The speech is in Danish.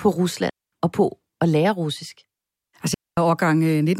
på Rusland og på at lære russisk? Altså, er årgang